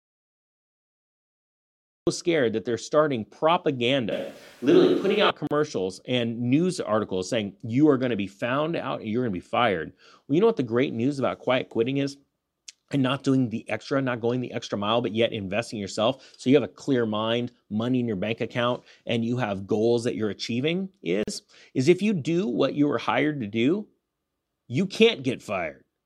scared that they're starting propaganda, literally putting out commercials and news articles saying, you are going to be found out and you're going to be fired. Well, you know what the great news about quiet quitting is? and not doing the extra, not going the extra mile, but yet investing yourself. So you have a clear mind, money in your bank account, and you have goals that you're achieving is, is if you do what you were hired to do, you can't get fired.